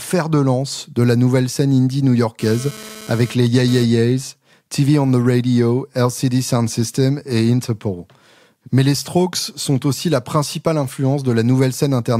fer de lance de la nouvelle scène indie new-yorkaise avec les Yeah TV on the Radio, LCD Sound System et Interpol. Mais les Strokes sont aussi la principale influence de la nouvelle scène